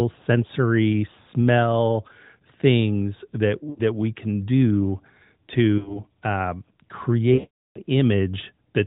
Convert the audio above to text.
sensory, smell things that that we can do to um, create image that's